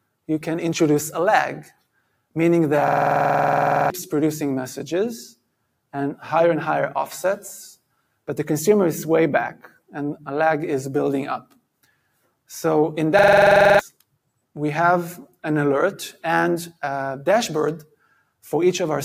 You can introduce a lag, meaning that keeps producing messages and higher and higher offsets, but the consumer is way back and a lag is building up. So in that we have an alert and a dashboard for each of our